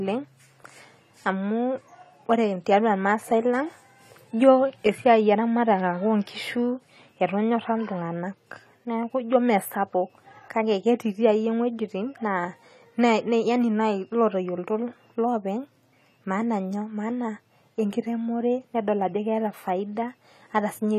oleng, amu ore tiatua irmaasai lang, ijo esiai eramatare ake onkishu etonyorra iltung'anak. Neeku ijo mesapuk kake, ketitii akeyie ng'uejitin naa yani lotoyiolto lopeny maana nyoo, maana enkiremore, nedol ajo keeta faida ata sinye